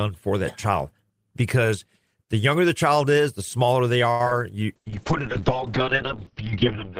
for that child? Because the younger the child is, the smaller they are. You you put an adult gun in them, you're giving them the